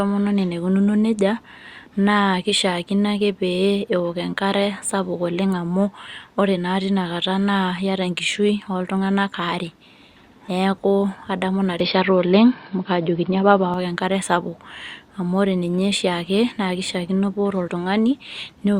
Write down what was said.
entomononi naikunuo nejia naa kishaakino ake pee eok enkare sapuk amu, ore naa teina kata naa iyata enkishui ooltunganak aare. neeku kadamu ina rishata oleng amu kaajokini apa pee aok enkare sapuk. amu ore ninye oshiake kishaakino paa ore oltungani neok